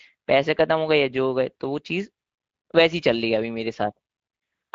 पैसे खत्म हो गए या जो हो गए तो वो चीज़ वैसी चल रही है अभी मेरे साथ